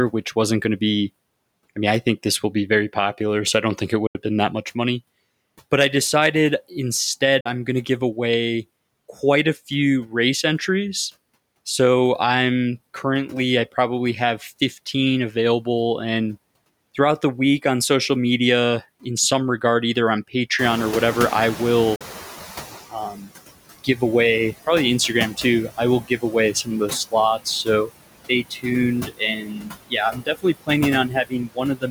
which wasn't going to be, I mean, I think this will be very popular, so I don't think it would have been that much money. But I decided instead I'm going to give away quite a few race entries. So I'm currently, I probably have 15 available and throughout the week on social media in some regard, either on Patreon or whatever, I will um, give away, probably Instagram too. I will give away some of those slots. So stay tuned. And yeah, I'm definitely planning on having one of the